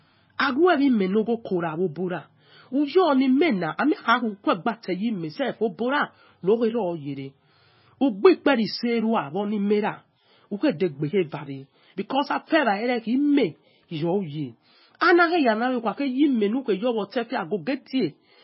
aikhueme lokho cora obora ukhoniure na aosue ukque bagse huesef obora highuere oyele ugbi kpelaiseiho ukhue ghedebe vare. Because afewa ererne khuye, anaghe yama ukhaghe yime, uyewo se agogo edie